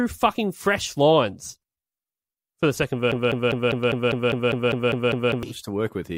fucking fresh lines for the second verse. Much to work with